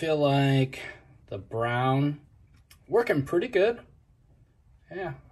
feel like the brown working pretty good. Yeah,